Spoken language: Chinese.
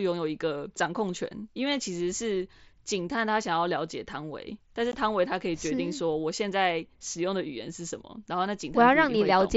拥有一个掌控权，因为其实是警探他想要了解汤唯，但是汤唯他可以决定说我现在使用的语言是什么。然后那警探我要让你了解